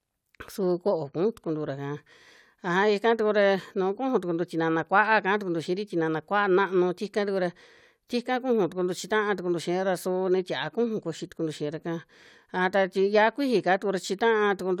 su ko'o kuju tukuntura'ka, aja ika tuku ra nu kuju tukuntu tinana kua'a kaa tukuntu xii ti tinana kua'a naanu, tika tuku ra tika kuju tukuntu chitaa tukuntu xiira su ni tia'a kuju kuxi tukuntu xiira'ka, aja ta ti yia'a kuiji'ka tukura chitaa tukuntu,